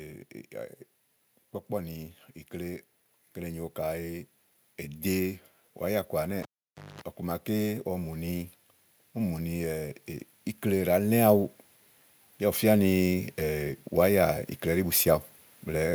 kpɔ̀kpɔnìi ikle ìkle nyòo kàyi è de wàáyà kɔà ɛnɛ́ɛ̀, ɔku màaké ɔwɛ mù ni, úni mù ni ikle ɖàa lɛ̀ awu, yá ùfia ni ikle ɛɖi bu de aɖu, ù fíaní wàáyà blɛɛ